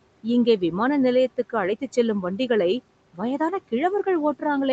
இங்கே விமான நிலையத்துக்கு அழைத்துச் செல்லும் வண்டிகளை வயதான கிழவர்கள் ஓட்டறாங்களே...